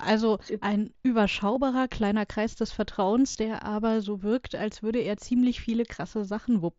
also ein überschaubarer kleiner Kreis des Vertrauens, der aber so wirkt, als würde er ziemlich viele krasse Sachen wuppen,